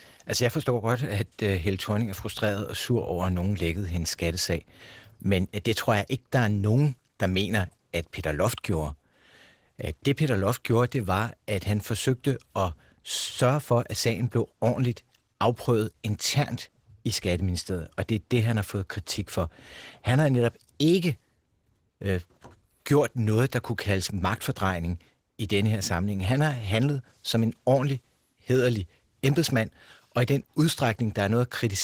Altså, jeg forstår godt, at uh, Helle Thorning er frustreret og sur over, at nogen lækkede hendes skattesag. Men uh, det tror jeg ikke, der er nogen, der mener, at Peter Loft gjorde. Uh, det Peter Loft gjorde, det var, at han forsøgte at sørge for, at sagen blev ordentligt afprøvet internt i Skatteministeriet. Og det er det, han har fået kritik for. Han har netop ikke uh, gjort noget, der kunne kaldes magtfordrejning i denne her samling. Han har handlet som en ordentlig hederlig embedsmand, og i den udstrækning, der er noget at kritisere